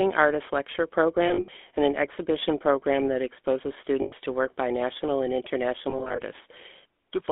artist lecture program and an exhibition program that exposes students to work by national and international artists. To